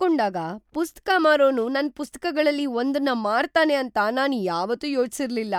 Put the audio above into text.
ಕೇಳ್ಕೊಂಡಾಗ ಪುಸ್ತಕ ಮಾರೋನು ನನ್ ಪುಸ್ತಕಗಳಲ್ಲಿ ಒಂದನ್ನು ಮಾರ್ತಾನೆ ಅಂತ ನಾನ್ ಯಾವತ್ತೂ ಯೋಚಿಸಿರ್ಲಿಲ್ಲ!